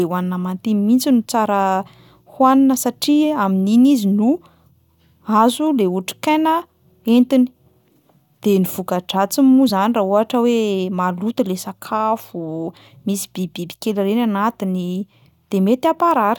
le hohanina manta iny mihitsy no tsara hohanina satria amin'iny izy no azo le otrikaina entiny, de ny voka-dratsiny moa zany raha ohatra hoe maloto le sakafo, misy bibibibikely ireny anatiny, de mety hamparary.